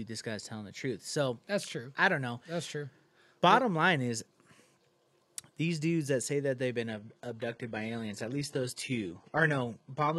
this guy's telling the truth. So that's true. I don't know. That's true. Bottom but, line is, these dudes that say that they've been ab- abducted by aliens, at least those two, or no, Bob